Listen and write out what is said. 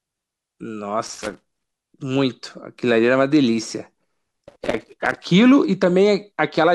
Nossa, Muito. Aquilo ali era uma delícia. É aquilo e também aquelas